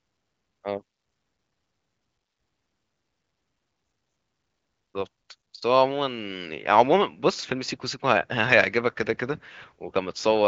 اه بالظبط بس هو عموما يعني عموما بص فيلم سيكو سيكو هي- هيعجبك كده كده وكان متصور